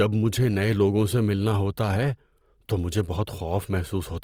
مجھے نئے لوگوں سے ملنا ہوتا ہے تو مجھے بہت خوف محسوس